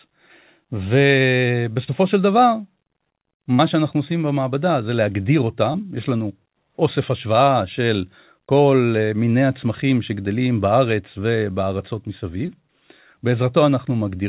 ובסופו של דבר, מה שאנחנו עושים במעבדה זה להגדיר אותם, יש לנו אוסף השוואה של כל אה, מיני הצמחים שגדלים בארץ ובארצות מסביב. בעזרתו אנחנו מגדירים,